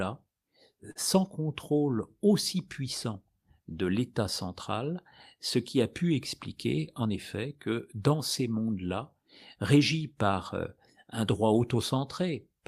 sans contrôle aussi puissant de l'État central, ce qui a pu expliquer en effet que dans ces mondes-là, régis par euh, un droit autocentré,